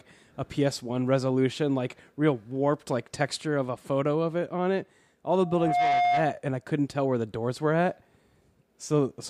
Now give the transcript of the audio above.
a PS1 resolution, like real warped like texture of a photo of it on it. All the buildings were like that, and I couldn't tell where the doors were at. So so